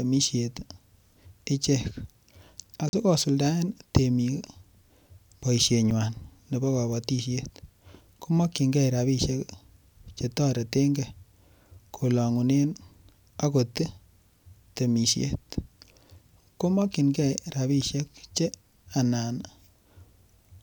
temishet ichek asikosuldaen temik boishenywan nebo kobotishet komokchingei ropishek chetoretegei kolongunen akot temishet komokchingei ropishek che anan